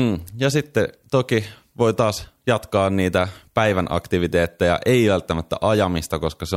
Mm. Ja sitten toki voi taas jatkaa niitä päivän aktiviteetteja, ei välttämättä ajamista, koska se